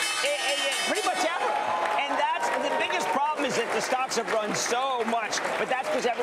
problem is that the stocks have run so much, but that's because